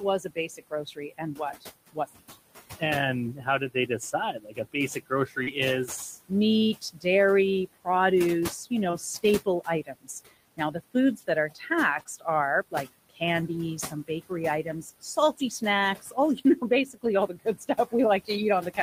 was a basic grocery and what wasn't. And how did they decide? Like a basic grocery is meat, dairy, produce, you know, staple items. Now, the foods that are taxed are like candy, some bakery items, salty snacks, all, you know, basically all the good stuff we like to eat on the couch.